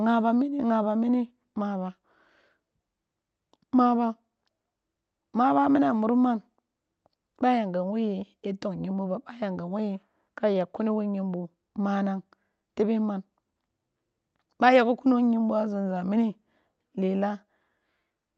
ngabam mini, nga bam mini maa ba, maa ba, maa ba mini a muri man? Ba yagam wo yi ya tọng nyimbo, bo yagam wo yi gagh kuni wo nyim bo maanang tebe man? Ba yagho kuni wo nyimbo a zumza mini lela